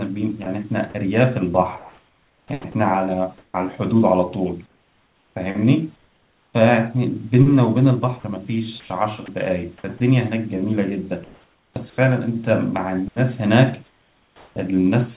بين يعني إحنا أرياف البحر يعني إحنا على على الحدود على طول فاهمني؟ فإحنا بيننا وبين البحر مفيش عشر دقايق فالدنيا هناك جميلة جدا بس فعلا أنت مع الناس هناك الناس